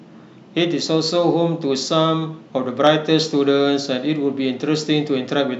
IT is also home to some of the brightest students and IT would be interesting to interact with